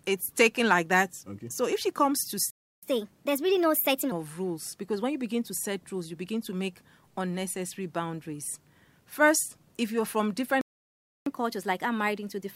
it's taken like that. Okay. So if she comes to stay, there's really no setting of rules because when you begin to set rules, you begin to make unnecessary boundaries. First, if you're from different cultures, like I'm married into